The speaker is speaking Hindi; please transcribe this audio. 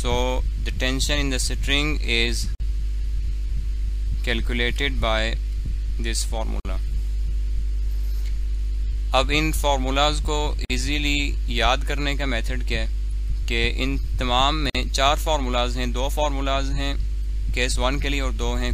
so the tension in the string is calculated by this formula अब इन फार्मूलाज को इजीली याद करने का मेथड क्या है कि इन तमाम में चार फार्मूलाज हैं दो फार्मूलाज हैं केस वन के लिए और दो हैं